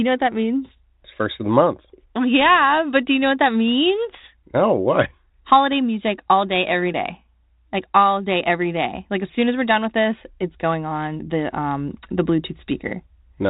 you know what that means? It's first of the month. Yeah, but do you know what that means? No, what? Holiday music all day, every day. Like all day, every day. Like as soon as we're done with this, it's going on the um the Bluetooth speaker. No.